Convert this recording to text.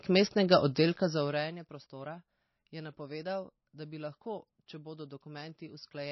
mestnega oddelka za urejanje prostora, je napovedal, da bi lahko, če bodo dokumenti usklajeni